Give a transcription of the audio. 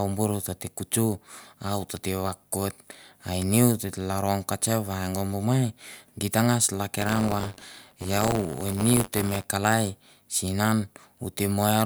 bur va o tete kutsu a u tete vakoit. A ini o tete lalro ong katsep va ngo bu mai di ta ngas lakiran va iau ini ute me kalai sunan u te mo